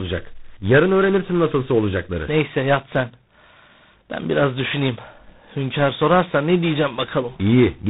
olacak. Yarın öğrenirsin nasılsa olacakları. Neyse yat sen. Ben biraz düşüneyim. Hünkar sorarsa ne diyeceğim bakalım. İyi